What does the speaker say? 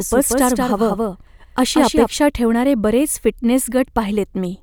Superstar व्हावं अशी अपेक्षा ठेवणारे बरेच फिटनेस गट पाहिलेत मी.